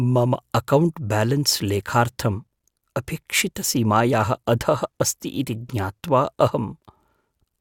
मम account balance लेखार्थं अपेक्षितसीमायाः अधः अस्ति इति ज्ञात्वाहम्